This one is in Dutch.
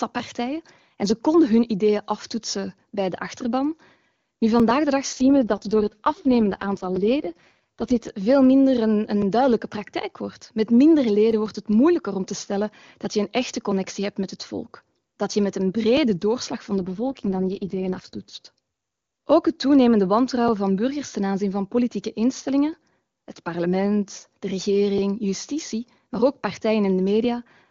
massapartijen, en ze konden hun ideeën aftoetsen bij de achterban. Nu, vandaag de dag zien we dat door het afnemende aantal leden dat dit veel minder een, een, duidelijke praktijk wordt. Met minder leden wordt het moeilijker om te stellen dat je een echte connectie hebt met het volk. Dat je met een brede doorslag van de bevolking dan je ideeën aftoetst. Ook het toenemende wantrouwen van burgers ten aanzien van politieke instellingen, het parlement, de regering, justitie, maar ook partijen en de media,